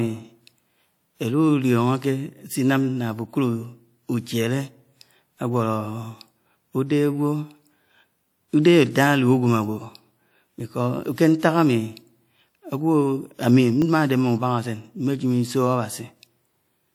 nḱude ućheḱ àwo̱lo̱ udèh agwo̱ udeh àtta àlu uǵwém àgwo̱ kè ntàk àmí àmì ḿma̱ déme ubakáse mmejem iśo̱ Aẃaśi